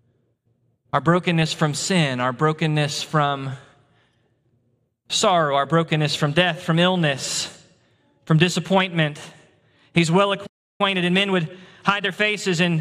Our brokenness from sin, our brokenness from sorrow, our brokenness from death, from illness, from disappointment. He's well acquainted, and men would hide their faces, and,